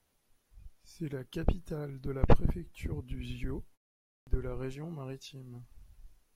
C'est la capitale de la préfecture du Zio de la Région maritime.